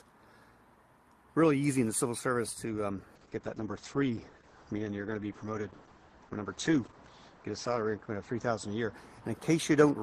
Really easy in the civil service to um, get that number three, meaning you're going to be promoted, or number two, get a salary income of 3000 a year. And in case you don't